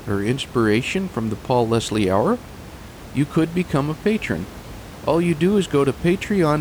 or inspiration from the Paul Leslie Hour, you could become a patron. All you do is go to